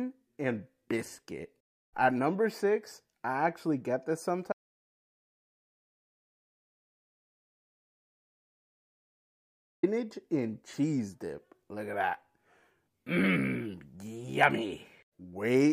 and biscuit. At number 6, I actually get this sometimes, spinach and cheese dip. Look at that. Mmm, yummy. Wait,